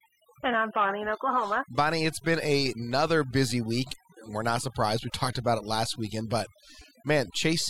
And I'm Bonnie in Oklahoma. Bonnie, it's been a, another busy week, and we're not surprised. We talked about it last weekend, but man, chase